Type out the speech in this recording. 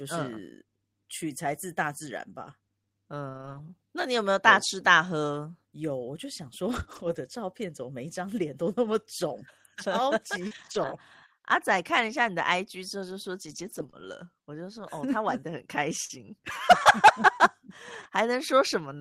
是取材自大自然吧，嗯。那你有没有大吃大喝？有，我就想说 我的照片怎么每一张脸都那么肿，超级肿。阿仔看了一下你的 IG 之后就说：“姐姐怎么了？”我就说：“哦，他玩的很开心。”还能说什么